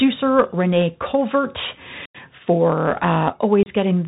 producer, Renee Colvert, for uh, always getting